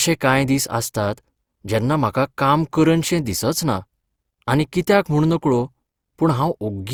अशे कांय दिस आसतात जेन्ना म्हाका काम करनशें दिसचना आनी कित्याक म्हूण नकळो पूण हांव ओग्गी